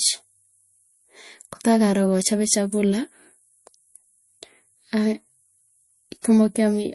kotaa korok achape chakula, ah komokiami